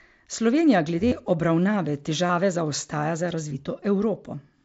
Slovenija glede obravnave težave zaostaja za razvito Evropo.